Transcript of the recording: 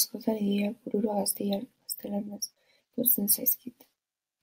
askotan, ideiak burura gaztelaniaz etortzen zaizkit.